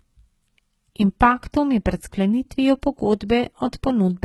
Impaktum je pred sklenitvijo pogodbe od ponudbe